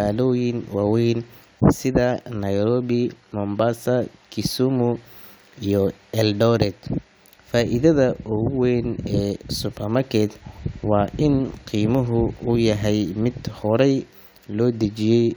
magaalooyin waaweyn sida Nairobi, Mombasa, Kisumu iyo Eldoret. Faa’iidada ugu weyn ee supermarket waa in qiimuhu uu yahay mid horay loo dejiyay,